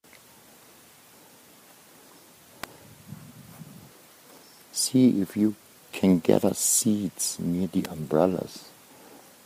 See if you can get us seats near the umbrellas.